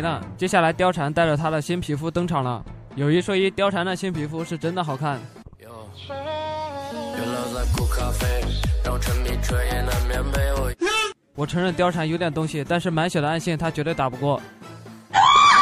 了？接下来貂蝉带着她的新皮肤登场了。有一说一，貂蝉的新皮肤是真的好看。我承认貂蝉有点东西，但是满血的暗信他绝对打不过。